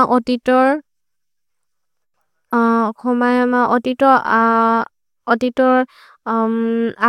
अतित खमए अम अतित अतित